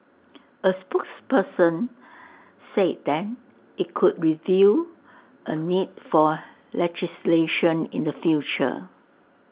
A spokesperson say then IT could review A need for legislation in the future